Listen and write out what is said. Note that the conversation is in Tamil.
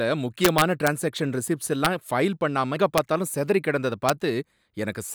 முக்கியமான டிரான்ஸாக்ஷன் ரெசிப்ட்ஸ் எல்லாம் ஃபைல் பண்ணாம எங்க பாத்தாலும் சிதறி கிடந்தத பாத்து எனக்கு